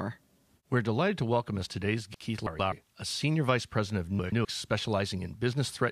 We're delighted to welcome as today's guest Keith Lowry, a senior vice president of Nuix specializing in business threat